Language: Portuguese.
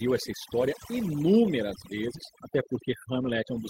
viu essa história inúmeras vezes, até porque Hamlet é um dos